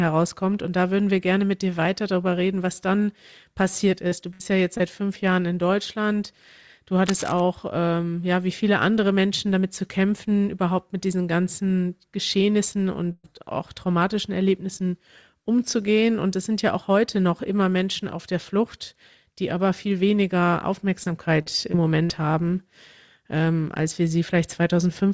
herauskommt. Und da würden wir gerne mit dir weiter darüber reden, was dann passiert ist. Du bist ja jetzt seit fünf Jahren in Deutschland. Du hattest auch, ähm, ja, wie viele andere Menschen damit zu kämpfen, überhaupt mit diesen ganzen Geschehnissen und auch traumatischen Erlebnissen umzugehen. Und es sind ja auch heute noch immer Menschen auf der Flucht, die aber viel weniger Aufmerksamkeit im Moment haben, ähm, als wir sie vielleicht 2015